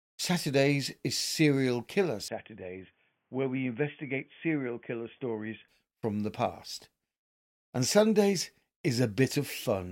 Saturdays is Serial Killer Saturdays, where we investigate serial killer stories from the past. And Sundays is a bit of fun